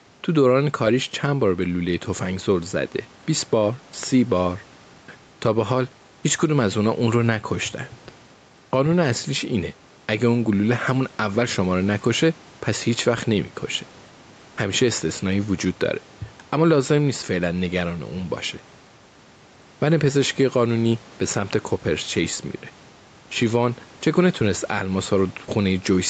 تو دوران کاریش چند بار به لوله زل زده 20 بار سی بار تا به حال هیچ کدوم از اونا اون رو نکشتند قانون اصلیش اینه اگه اون گلوله همون اول شما رو نکشه پس هیچ وقت نمیکشه همیشه استثنایی وجود داره اما لازم نیست فعلا نگران اون باشه من پزشکی قانونی به سمت کوپرس چیس میره شیوان چگونه تونست الماسا ها رو خونه جویس